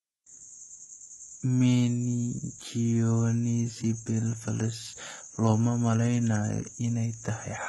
Meningoencephalocele looma maleynayo inay tahay